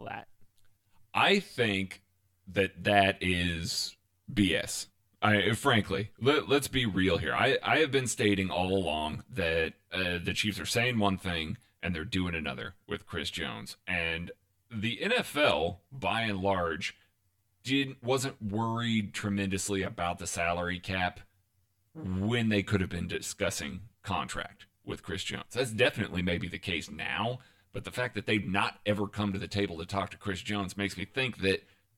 that? I think that that is BS. I, frankly, let, us be real here. I, I have been stating all along that uh, the Chiefs are saying one thing and they're doing another with Chris Jones. And the NFL, by and large, didn't wasn't worried tremendously about the salary cap when they could have been discussing contract with Chris Jones. That's definitely maybe the case now, but the fact that they've not ever come to the table to talk to Chris Jones makes me think that